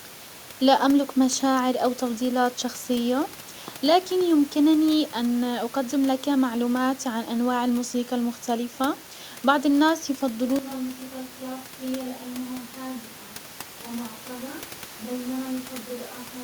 لا املك مشاعر او تفضيلات شخصية، لكن يمكنني ان اقدم لك معلومات عن انواع الموسيقى المختلفة. بعض الناس يفضلون الموسيقى الكلاسيكية لانها هادئة ومعقدة، بينما يفضل اخرون